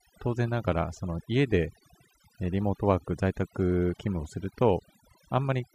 当然ながらその家でリモートワーク在宅勤務をするとあんまり